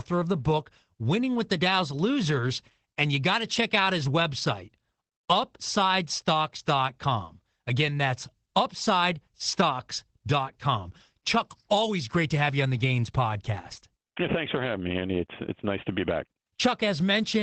author of the book Winning with the Dow's Losers. And you got to check out his website, upsidestocks.com. Again, that's upsidestocks.com. Chuck, always great to have you on the Gains podcast. Yeah, thanks for having me, Andy. It's, it's nice to be back. Chuck, as mentioned,